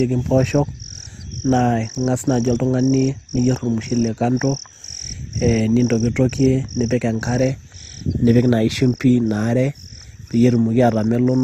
mpoosho. naa ing'as naaji oltungani, niyier ormushele kando. nintokitokie, nipik enkare nipik naaji shimpi ina are, peyie etumoki atamelono.